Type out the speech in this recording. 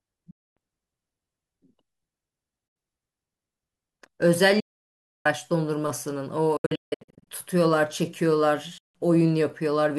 Özelliği Maraş dondurmasının? O öyle tutuyorlar, çekiyorlar, oyun yapıyorlar,